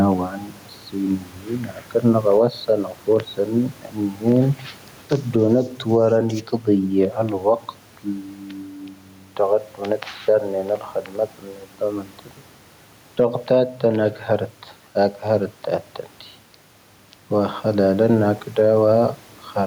ⴰⵙⵙⵉⵏ ⵉⵢⵏ ⵜⴰⴱⴷⵓ ⵏⴰⵜ ⵡⴰⵜⵜⴰⵔⵏ ⵜⴰⴷ ⵉⵢⵢⴰⵍ ⵡⴰⵇⵜ ⴰⴽⴰⵀⴰⵜ ⵔⴰⵜ ⵡⴰⵀⴰⵍⴰⵏ